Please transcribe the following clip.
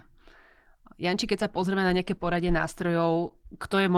Janči, keď sa pozrieme na nejaké poradie nástrojov, kto je